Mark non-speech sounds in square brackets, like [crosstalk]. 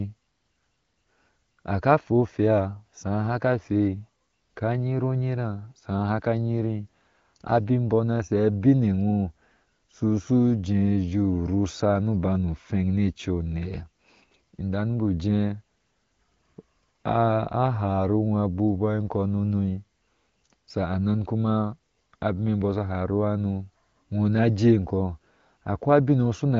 aka fei o feye sai haka fei ka nyiri o nyiráá sai haka nyiri abinbɔɔne ashi abiŋ ewɔɔ susuje ujje rusha nu banu feŋ ni ece neha, wan bɔje [hesitation] hari iwɔɔ abubuwa enkɔɔ nonió sáanan kuma abin embɔɔ sha haruwa nɔol wɔ na jee enkɔi akwa abin ewɔɔ shuna